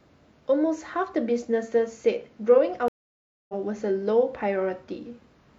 almost half the businesses said growing outside was a low priority